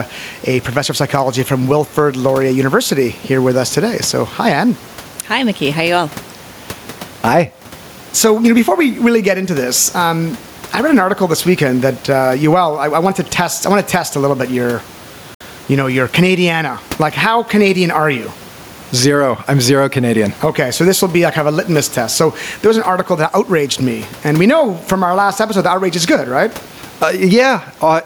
a professor of psychology from Wilfrid Laurier University, here with us today. So, hi, Anne. Hi, Mickey. How you all? Hi. So, you know, before we really get into this, um, I read an article this weekend that uh, well, I, I want to test. I want to test a little bit your, you know, your Canadiana. Like, how Canadian are you? Zero. I'm zero Canadian. Okay, so this will be like kind of a litmus test. So there was an article that outraged me, and we know from our last episode the outrage is good, right? Uh, yeah, uh,